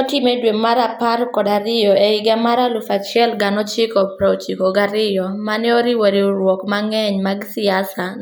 otim e dwe mar apar kod ariyo e higa mar 1992 ma ne oriwo riwruoge mang'eny mag siasa,